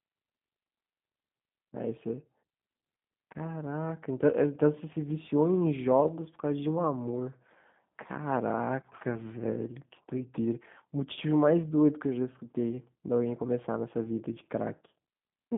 Aí você. Caraca. Então, então você se viciou em jogos por causa de um amor. Caraca, velho. Que doideira. O motivo mais doido que eu já escutei de alguém começar nessa vida de crack.